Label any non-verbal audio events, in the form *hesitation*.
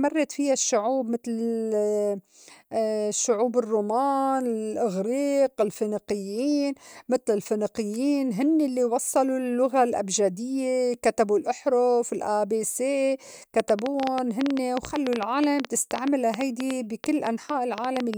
مرّت فيّا الشّعوب متل *hesitation* شعوب الرّومان الأغريق الفينيقيّن متل الفينيقيّن هنّي الّي وصّلو اللّغة الأبجدية كتبو الأحرُف ال a b c كتبون هنّي وخلّو العالم تستعملا هيدي بي كل أنحاء العالم الّي